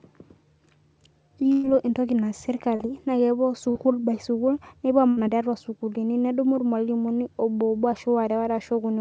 Iyiolo entoki naa keyas sirkali naa kepuo sukul by sukul nepuo aamana tiatua isukuulini nedumu irmalimuni obo obo arashu ware ware arashu okuni